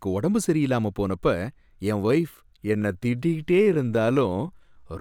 உடம்பு சரியில்லாம போனப்ப என் வொய்ஃப் என்னை திட்டிகிட்டே இருந்தாலும்